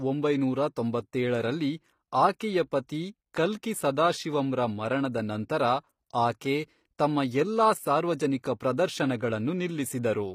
ಒಂಬೈನೂರ ತೊಂಬತ್ತೇಳರಲ್ಲಿ, ಆಕೆಯ ಪತಿ ಕಲ್ಕಿ ಸದಾಶಿವಂರ ಮರಣದ ನಂತರ ಆಕೆ ತಮ್ಮ ಎಲ್ಲಾ ಸಾರ್ವಜನಿಕ ಪ್ರದರ್ಶನಗಳನ್ನು ನಿಲ್ಲಿಸಿದರು.